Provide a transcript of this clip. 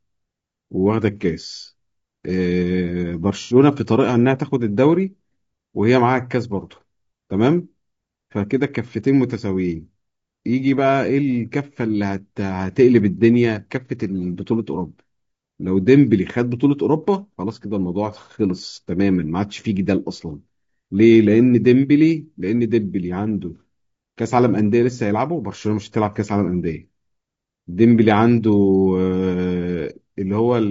وواخده الكاس آه، برشلونة في طريقها انها تاخد الدوري وهي معاها الكاس برضه تمام فكده الكفتين متساويين يجي بقى ايه الكفة اللي هت... هتقلب الدنيا كفة بطولة اوروبا لو ديمبلي خد بطولة اوروبا خلاص كده الموضوع خلص تماما ما عادش فيه جدال اصلا ليه؟ لأن ديمبلي لأن ديمبلي عنده كاس عالم انديه لسه هيلعبه برشلونه مش هتلعب كاس عالم انديه ديمبلي عنده آه، اللي هو اللي